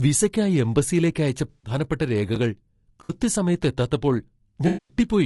വിസയ്ക്കായി എംബസിയിലേക്ക് അയച്ച പ്രധാനപ്പെട്ട രേഖകൾ കൃത്യസമയത്ത് എത്താത്തപ്പോൾ ഞെട്ടിപ്പോയി.